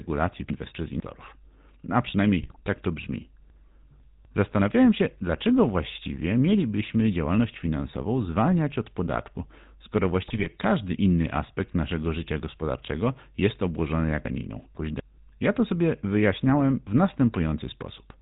regulacji przez inwestorów. A przynajmniej tak to brzmi. Zastanawiałem się, dlaczego właściwie mielibyśmy działalność finansową zwalniać od podatku, skoro właściwie każdy inny aspekt naszego życia gospodarczego jest obłożony jakąś daniną. Ja to sobie wyjaśniałem w następujący sposób.